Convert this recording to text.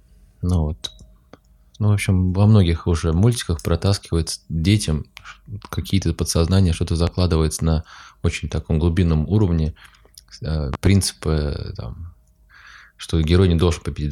ну вот, ну, в общем, во многих уже мультиках протаскивается детям какие-то подсознания, что-то закладывается на очень таком глубинном уровне э, принципы, э, там, что герой не должен победить